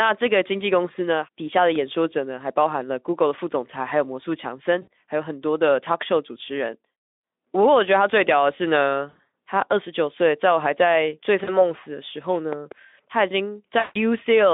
那这个经纪公司呢，底下的演说者呢，还包含了 Google 的副总裁，还有魔术强森，还有很多的 Talk Show 主持人。不过我觉得他最屌的是呢，他二十九岁，在我还在醉生梦死的时候呢，他已经在 UCLA